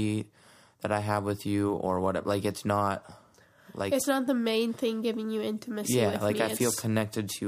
that I have with you or whatever. Like it's not like it's not the main thing giving you intimacy. Yeah, like me. I it's, feel connected to